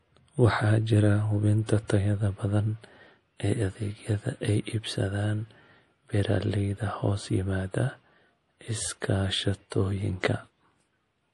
Waxaa jira hubinta tayada badan ee adeegyada ay iibsadaan beeralayda hoos yimaada iskaashatooyinka.